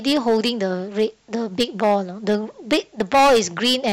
holding the red the big ball the big the ball is green and